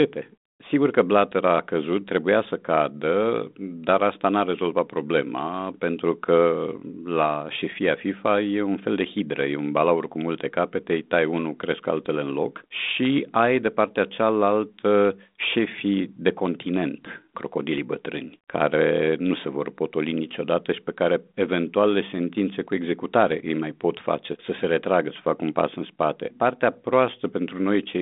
sete. Sigur că Blatter a căzut, trebuia să cadă, dar asta n-a rezolvat problema, pentru că la șefia FIFA e un fel de hidră, e un balaur cu multe capete, îi tai unul, cresc altele în loc și ai de partea cealaltă șefii de continent, crocodilii bătrâni, care nu se vor potoli niciodată și pe care eventuale sentințe cu executare îi mai pot face să se retragă, să facă un pas în spate. Partea proastă pentru noi cei